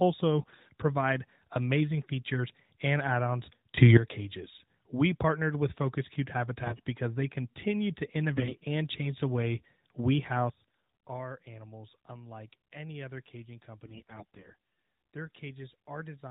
also provide amazing features and add ons to your cages. We partnered with Focus Cubed Habitats because they continue to innovate and change the way we house our animals unlike any other caging company out there. Their cages are designed